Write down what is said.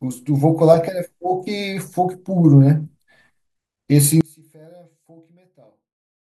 O, o Vokolak era folk, folk puro, né? Esse em si folk metal.